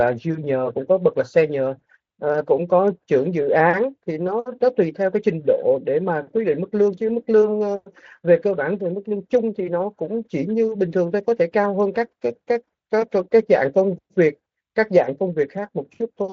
là junior cũng có bậc là senior Ờ, cũng có trưởng dự án thì nó nó tùy theo cái trình độ để mà quyết định mức lương chứ mức lương ờ, về cơ bản về mức lương chung thì nó cũng chỉ như bình thường thôi có thể cao hơn các các các các các dạng công việc các dạng công việc khác một chút thôi